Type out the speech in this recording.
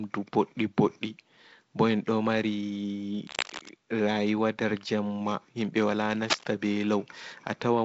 nyamɗu ɓoɗɗi ɓoɗɗi ɓo en ɗo mariii rayuwa nɗer jemma himɓe wala nasta ɓa lau a tawan